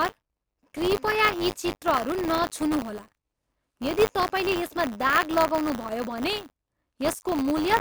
कृपया यी चित्रहरू नछुनुहोला! यदि तपाईँले यसमा दाग लगाउनु भयो भने, यसको मूल्य